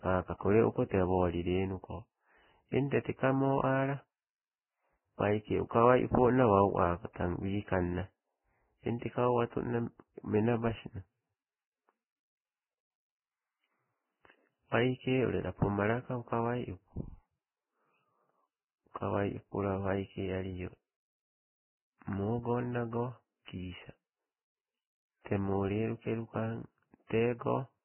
kaka koleuko tee woli lennuko. Eng tee teka moala, waike ukawai upola wau ako tan wikang na eng teka, owatunna menabasno, waike ule lapo malaka ukawai upo, ukawai upola waike alio mogonnago kisa tee moo leluke lukang tego